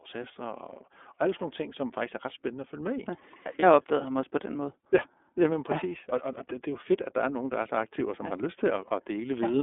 processer, og, og alle sådan nogle ting, som faktisk er ret spændende at følge med i. Ja. Jeg opdagede ham også på den måde. Ja, Jamen præcis, ja. og, og, og det, det er jo fedt, at der er nogen, der er så aktive, og som ja. har lyst til at, at dele viden